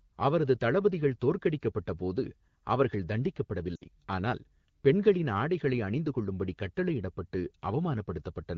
அவரது தளபதிகள் தோற்கடிக்கப்பட்டபோது அவர்கள் தண்டிக்கப்படவில்லை, ஆனால் பெண்களின் ஆடைகளை அணிந்துகொள்ளும்படி கட்டளையிடப்பட்டு அவமானப் படுத்தப்பட்டனர்.